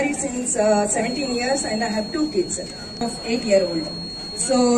married since uh, 17 years and I have two kids of 8 year old. So